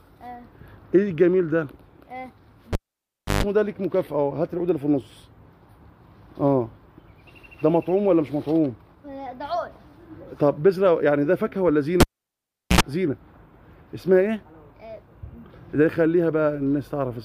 ايه الجميل ده؟ آه، اسمه ده ليك مكافأة اهو هات العود اللي في النص اه ده مطعوم ولا مش مطعوم؟ آه، ده عود طب بذرة يعني ده فاكهة ولا زينة؟ آه، زينة اسمها ايه؟ آه. ده خليها بقى الناس تعرف